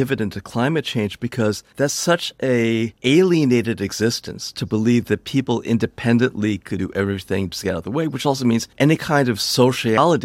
pivot into climate change because that's such a alienated existence to believe that people independently could do everything to get out of the way, which also means any kind of sociality,